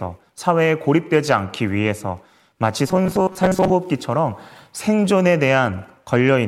사회에 고립되지 않기 위해서 마치 손소, 산소호흡기처럼 생존에 대한 걸려있는